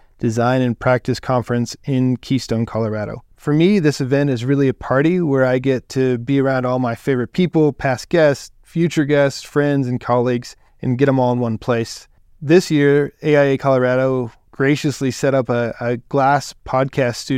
Design and Practice Conference in Keystone, Colorado. For me, this event is really a party where I get to be around all my favorite people, past guests, future guests, friends, and colleagues, and get them all in one place. This year, AIA Colorado graciously set up a, a glass podcast studio